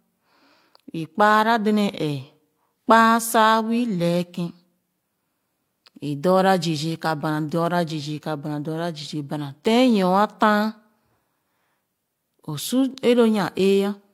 i kpara dèdèn ɛɛ kpaa a saa wii lɛɛ kèn i dɔra zii ka bana dɔra zii zii ka bana dɔra zii zii bana tèn nyo a taah o su ē lo yan-ee